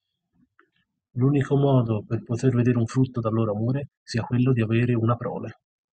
L'unico modo per poter vedere un frutto dal loro amore sia quello di avere una prole.